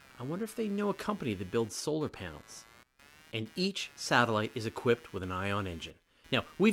I wonder if they know a company that builds solar panels. And each satellite is equipped with an ion engine. Now, we've